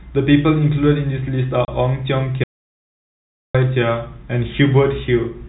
the people included in this list are Ong Tiong Wai Jia and Hubert Hill